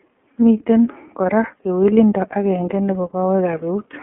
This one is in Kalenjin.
Mitei kora kewelindo agenge nebo kawekab eut